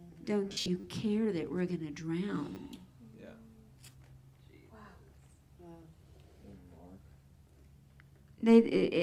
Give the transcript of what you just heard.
Don't you care that we're gonna drown? Yeah. Wow. They